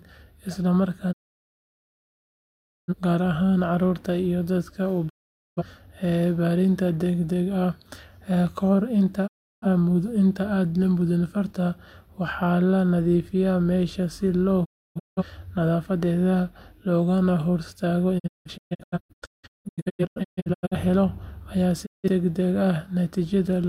isla markaana gaar ahaan carruurta iyo dadka u baaritaan degdeg ah. Kahor inta la mudo farta waxaa la nadiifiyaa meesha si loo hubiyo nadaafadda loogana hortago infekshan. Dhiigga yar ee laga helo ayaa si degdeg ah natiijadiisa